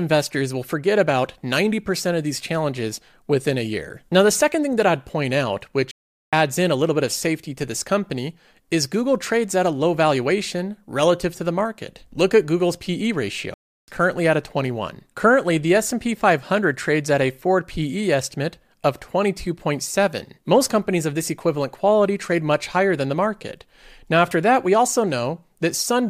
investors will forget about 90% of these challenges within a year. Now, the second thing that I'd point out, which adds in a little bit of safety to this company, is Google trades at a low valuation relative to the market. Look at Google's PE ratio. currently at a 21. Currently, the S&P 500 trades at a forward PE estimate of 22.7. Most companies of this equivalent quality trade much higher than the market. Now, after that, we also know that Sundar,